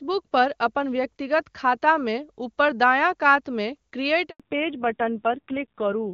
पर अपन व्यक्तिगत खातामे ऊपर दायाँ कातमे क्रिएट पेज बटन पर क्लिक करू।